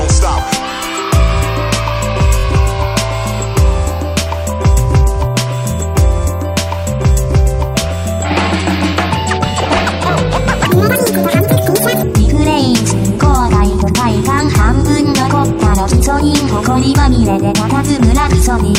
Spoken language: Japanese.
れでたたずむラジソニ